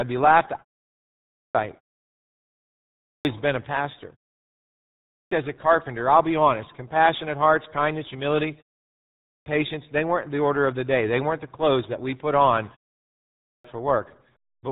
I'd be laughed worksite. always been a pastor. as a carpenter, I'll be honest, compassionate hearts, kindness, humility, patience, they weren't the order of the day. They weren't the clothes that we put on for work. But